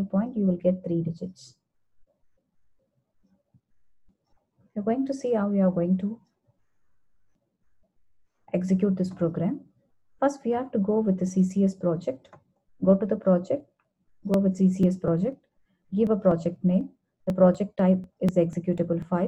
point, you will get 3 digits. We're going to see how we are going to execute this program. First, we have to go with the CCS project. Go to the project, go with CCS project, give a project name. The project type is the executable file.